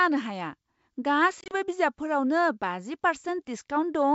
जानो हाया! गासैबो बिजाबफोरावनो बाजि पारसेन्ट डिसकाउन्ट दं।